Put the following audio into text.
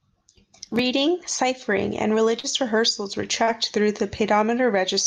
Reading, Ciphering and Religious rehearsals were tracked through the paidometer register.